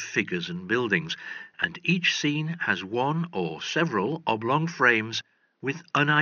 figures and buildings, and each scene has one or several oblong frames with